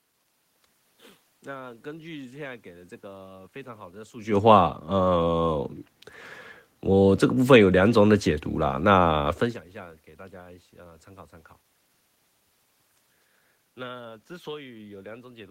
那根据现在给的这个非常好的数据的话，呃，我这个部分有两种的解读啦，那分享一下给大家一些呃参考参考。那之所以有两种解